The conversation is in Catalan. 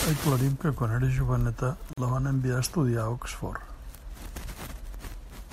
aclarim que quan era joveneta la van enviar a estudiar a Oxford.